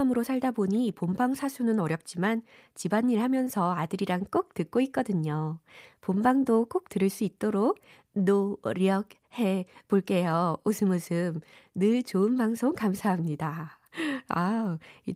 살다 보니 본방 사수는 어렵지만 집안일 하면서 아들이랑 꼭 듣고 있거든요. 본방도 꼭 들을 수 있도록 노력해 볼게요. 웃음 웃음. 늘 좋은 방송 감사합니다. 아,